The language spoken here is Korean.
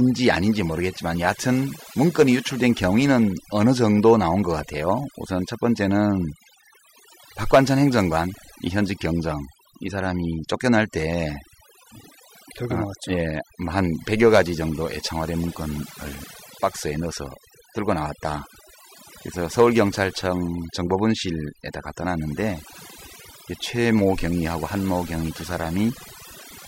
아닌지 모르겠지만 여하튼 문건이 유출된 경위는 어느 정도 나온 것 같아요. 우선 첫 번째는 박관찬 행정관, 이 현직 경정, 이 사람이 쫓겨날 때 들고 나왔죠. 어, 예, 한 100여 가지 정도의 청와대 문건을 박스에 넣어서 들고 나왔다. 그래서 서울경찰청 정보분실에다 갖다 놨는데 최 모 경위하고 한 모 경위 두 사람이